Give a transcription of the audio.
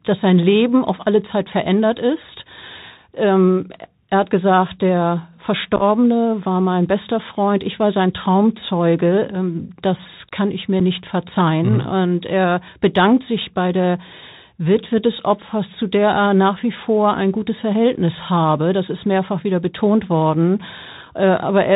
dass sein Leben auf alle Zeit verändert ist. Ähm, er hat gesagt, der Verstorbene war mein bester Freund, ich war sein Traumzeuge, ähm, das kann ich mir nicht verzeihen. Mhm. Und er bedankt sich bei der Witwe des Opfers, zu der er nach wie vor ein gutes Verhältnis habe. Das ist mehrfach wieder betont worden. Äh, aber er